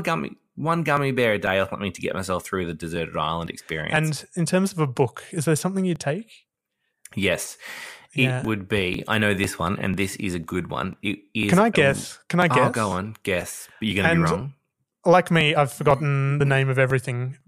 gummy one gummy bear a day or something to get myself through the deserted island experience. And in terms of a book, is there something you'd take? Yes. Yeah. It would be. I know this one, and this is a good one. It is. Can I guess? A, Can I guess? I'll go on, guess. But you're going to be wrong. Like me, I've forgotten the name of everything.